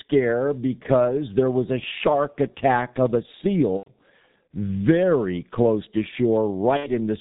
scare because there was a shark attack of a seal very close to shore, right in the